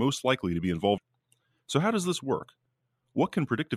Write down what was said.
most likely to be involved So, how does this work? What can predictive